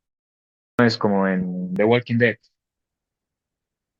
No es como en The Walking Dead.